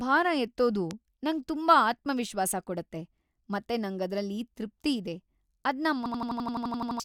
ಭಾರ ಎತ್ತೋದು ನಂಗ್ ತುಂಬಾ ಆತ್ಮವಿಶ್ವಾಸ ಕೊಡತ್ತೆ ಮತ್ತೆ ನಂಗದ್ರಲ್ಲಿ ತೃಪ್ತಿ ಇದೆ. ಅದ್ನ ಇಷ್ಟ